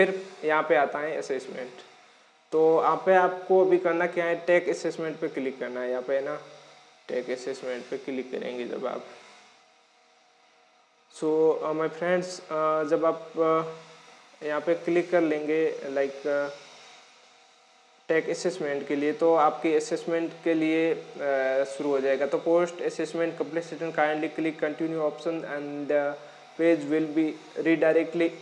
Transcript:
फिर यहाँ पे आता है असेसमेंट तो यहाँ पे आपको अभी करना क्या है टेक असेसमेंट पे क्लिक करना है यहाँ पे है ना टेक असेसमेंट पे क्लिक करेंगे जब आप सो माय फ्रेंड्स जब आप uh, यहाँ पे क्लिक कर लेंगे like like, uh, take assessment के लिए तो आपकी असेसमेंट के लिए शुरू हो जाएगा तो post assessment complete kindly click continue option and page will be रीडायरेक्टली